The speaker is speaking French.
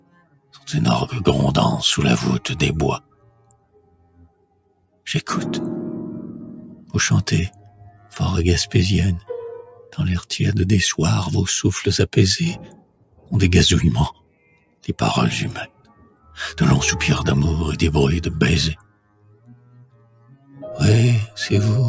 sont une orgue grondant sous la voûte des bois. J'écoute. Vous chantez, forêt gaspésienne, dans l'air tiède des soirs, vos souffles apaisés ont des gazouillements, des paroles humaines, de longs soupirs d'amour et des bruits de baisers. Oui, c'est vous,